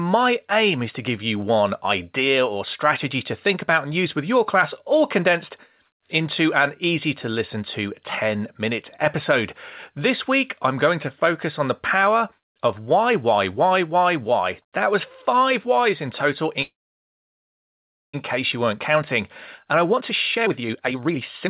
my aim is to give you one idea or strategy to think about and use with your class, all condensed into an easy to listen to 10 minute episode. This week, I'm going to focus on the power of why, why, why, why, why. That was five whys in total, in case you weren't counting. And I want to share with you a really simple